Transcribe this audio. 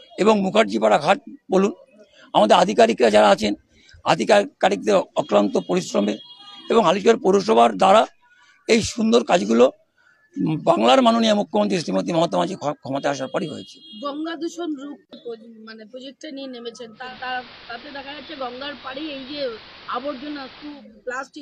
এবং মুখার্জিপাড়া ঘাট বলুন আমাদের আধিকারিকরা যারা আছেন আধিকারিকদের অক্লান্ত পরিশ্রমে এবং হালিশ্বর পৌরসভার দ্বারা এই সুন্দর কাজগুলো বাংলার মাননীয় মুখ্যমন্ত্রী শ্রীমতী মমতা মাঝি ক্ষমতা আসার পরই হয়েছে গঙ্গা দূষণ রূপ মানে প্রজেক্টটা নিয়ে নেমেছেন তা তাতে দেখা যাচ্ছে গঙ্গার পাড়ে এই যে আবর্জনা স্তূপ প্লাস্টিক